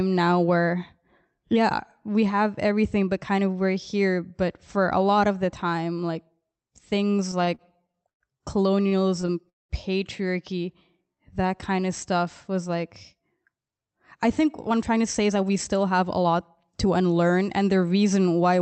now where yeah we have everything but kind of we're here but for a lot of the time like things like colonialism patriarchy that kind of stuff was like i think what i'm trying to say is that we still have a lot to unlearn and the reason why